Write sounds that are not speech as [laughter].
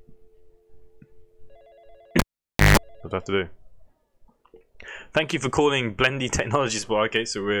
[coughs] what I have to do? Thank you for calling Blendy Technologies. Well, okay, so we're,